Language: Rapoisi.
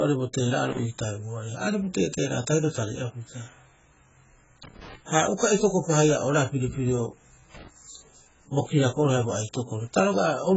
oo'ore bo teera'aro ii taibuoarei ha aripu tetera'atahiro tari'apita. Ha uka haia itokopa orapiri haia pirio bo kirako'oro haia bo aitoko'oro. Ta roga'a oru